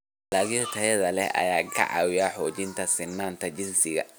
Dalagga tayada leh ayaa ka caawiya xoojinta sinnaanta jinsiga.